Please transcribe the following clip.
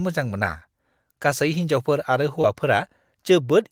मोजां मोना। गासै हिनजावफोर आरो हौवाफोरा जोबोद